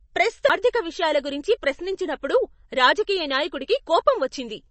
Press తన ఆర్థిక విషయాల గురించి ప్రశ్నించినప్పుడు రాజకీయ నాయకుడుకి కోపం వచ్చింది.